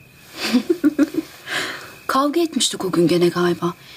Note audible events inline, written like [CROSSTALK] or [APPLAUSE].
[LAUGHS] Kavga etmiştik o gün gene galiba.